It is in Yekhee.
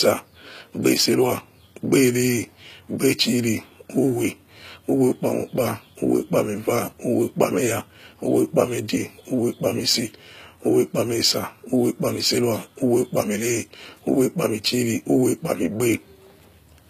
esa, igbe iserua, igbe ere, igbe ichiri, uwe, uwe ukpami okpa, uwe ukpami eva, uwe ukpami era, uwe ukpami edie, uwe ukpami ise, uwe ukpami esa, uwe ukpami iserua, uwe ukpami eve, uwe ukpami ichiri, uwe ukpami igbe,